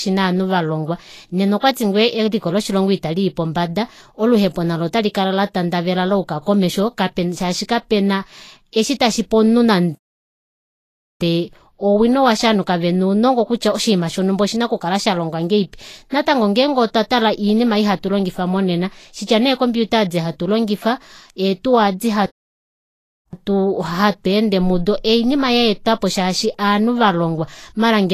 kashina ovanhu valongwa nena okwati ngoo eliko loshilongo italii pombada oluhepo nalo otalikala latandavela layuka komesho shaashi kapena eshi tashipe omunhu nande owino washa ovanhu kavena ounongo kutya oshinima shonumba oshina okukala shalongwa ngahelipi natango ngenge otwa tala oinima ei hatulongifa monena shitya nee computer edi hatulongifa etuwa edi hatu ende mudo oinima yaetwapo shaashi ovanhu valongwa maala